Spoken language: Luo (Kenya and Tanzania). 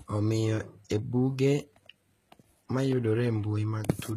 Omiyo, e buge ma yudore e mbui mag